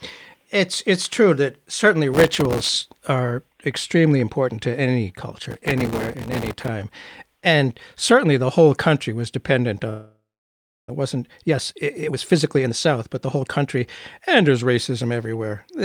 it's it's true that certainly rituals are extremely important to any culture anywhere and any time and certainly the whole country was dependent on It wasn't, yes, it, it, was physically in the South, but the whole country, and there's racism everywhere.